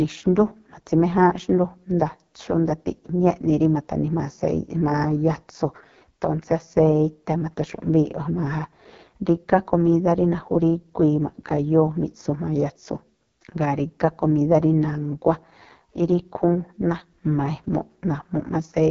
xndú, ma̱tsi̱méjáánꞌ xndú, nda, xú ndatiꞌjñá eꞌni rí ma̱tha̱ni̱ jma̱a aséi̱ jma̱a yatsu̱. Tósé aséíté ma̱tha̱xu̱ꞌmbíi̱ wáa̱ jma̱a ja. Rígá komídá rí najuríguii ma̱ꞌgayóó mi̱ꞌtsú jma̱a yatsu̱, jngáa̱ rígá komídá rí na̱nguá. Rí ikhúún nájma̱ ejmu̱ꞌ, najmu̱ꞌ má